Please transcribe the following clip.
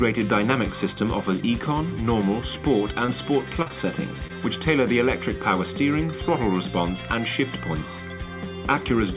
dynamic system offers Econ, Normal, Sport and Sport Plus settings, which tailor the electric power steering, throttle response and shift points. Acura's